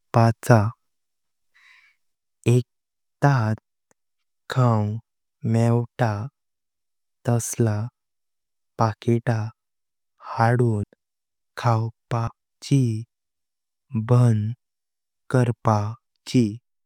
खाऊपाचं। एकदात खाऊन मेवता तसला पकिता हाडून खाऊपाची बंद करपाची।